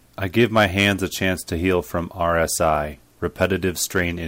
I give my hands a chance to heal from RSI (Repetitive Strain